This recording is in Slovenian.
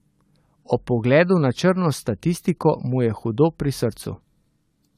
Ob pogledu na črno statistiko mu je hudo pri srcu.